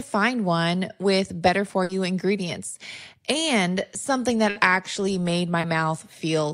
find one with better for you ingredients and something that actually made my mouth feel